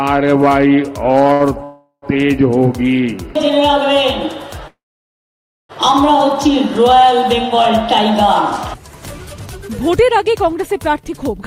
कार्यवाही और तेज होगी ভোটের আগে কংগ্রেসের প্রার্থী ক্ষোভ